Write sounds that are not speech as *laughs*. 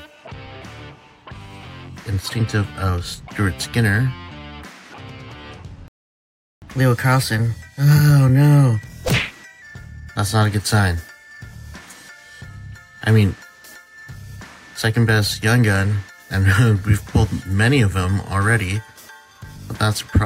Instinctive of Stuart Skinner. Leo Carlsson. Oh no. That's not a good sign. I mean, second best young gun, and *laughs* we've pulled many of them already that's a